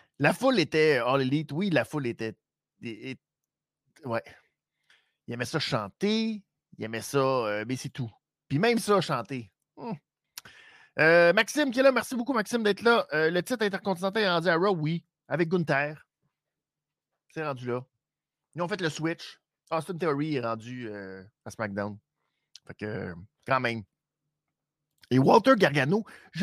la foule était All Elite. Oui, la foule était. ouais il aimait ça chanter, il aimait ça, euh, mais c'est tout. Puis même ça, chanter. Hmm. Euh, Maxime qui est là, merci beaucoup Maxime d'être là. Euh, le titre intercontinental est rendu à Raw, oui, avec Gunther. C'est rendu là. Ils ont fait le switch. Austin Theory est rendu à SmackDown. Fait que, quand même. Et Walter Gargano, je,